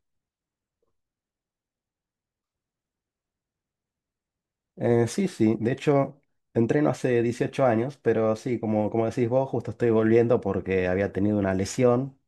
Eh, sí, sí, de hecho entreno hace 18 años, pero sí, como, como decís vos, justo estoy volviendo porque había tenido una lesión,